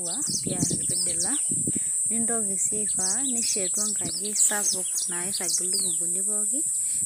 piar ipidila, nintoki si aifaa nishetu enkaji sapuk nairag ilukunguni pooki,